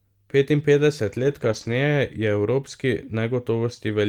Petinpetdeset let kasneje je evropskih negotovosti